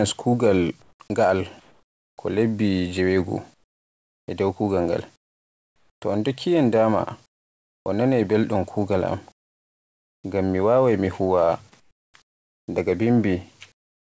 kugaal ngal ko lebbi jewigo e dow kugaal ngal. To on dokkiyam daama, on nanay belɗum kuugal am. Ngam mi waawai mu huwa daga bimbi